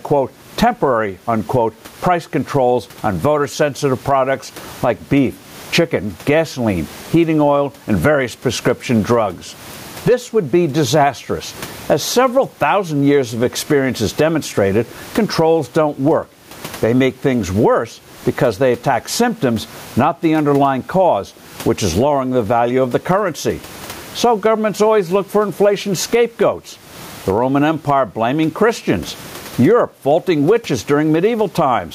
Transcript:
quote, temporary, unquote, price controls on voter sensitive products like beef, chicken, gasoline, heating oil, and various prescription drugs. This would be disastrous. As several thousand years of experience has demonstrated, controls don't work. They make things worse because they attack symptoms, not the underlying cause, which is lowering the value of the currency. So governments always look for inflation scapegoats the Roman Empire blaming Christians, Europe faulting witches during medieval times,